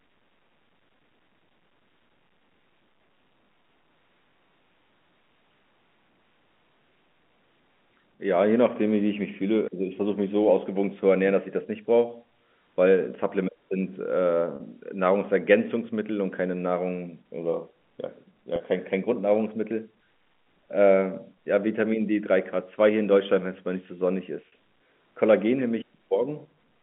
Ja, je nachdem, wie ich mich fühle. Also ich versuche mich so ausgewogen zu ernähren, dass ich das nicht brauche, weil Supplements sind äh, Nahrungsergänzungsmittel und keine Nahrung oder ja, ja kein, kein Grundnahrungsmittel. Äh, ja, Vitamin D3, K2 hier in Deutschland, wenn es mal nicht so sonnig ist. Kollagen nehme ich morgen.